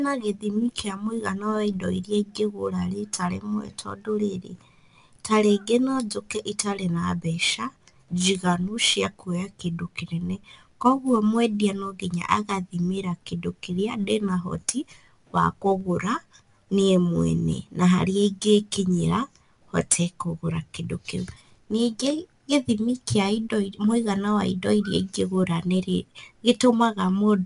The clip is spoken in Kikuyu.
na gĩthimi kĩa mũigana wa indo iria ingĩgũra rita rĩmwe tondũ rĩrĩ, ta rĩngĩ no njũke itarĩ na mbeca njiganu cia kuoya kĩndũ kĩnene, kogwo mwendia no nginya agathimĩra kĩndũ kĩrĩa ndĩna ũhoti wa kũgũra niĩ mwene, na harĩ ingĩkinyĩra hote kũgũra kĩndũ kĩu. Ningĩ gĩthimi kĩa indo mũigana wa indo irĩa ingĩgũra nĩrĩ, nĩgĩtũmaga mũndũ